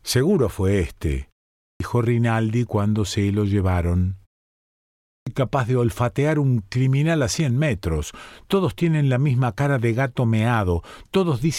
Seguro fue este, dijo Rinaldi cuando se lo llevaron. capaz de olfatear un criminal a cien metros. Todos tienen la misma cara de gato meado, todos dicen